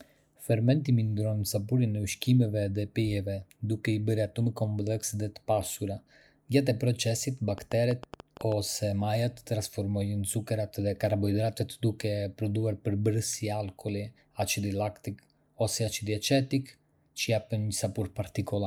Fermentimi ndron sapurin e ushqimeve dhe pijeve, duke i bërë ato më komplekse dhe të pasura. Gjatë procesit, bakteret ose majat transformojnë zukerat dhe karbohidratet, duke prodhuar përbërës si alkooli, acidi laktik ose acidi acetik, që i japin një sapur particolare.